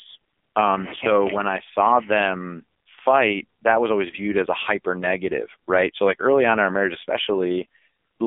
us. Um, so when I saw them fight, that was always viewed as a hyper negative, right? So like early on in our marriage, especially,